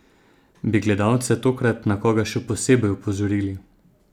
Bi gledalce tokrat na koga še posebej opozorili?